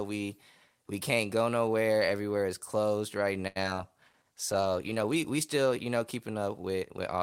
we we can't go nowhere. Everywhere is closed right now. So you know we we still you know keeping up with with all